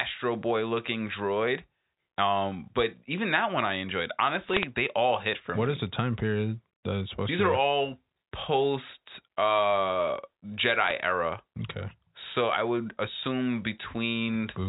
Astro Boy looking droid. Um, but even that one I enjoyed. Honestly, they all hit for me. What is the time period that is supposed These to are all post uh Jedi era. Okay. So I would assume between Ooh.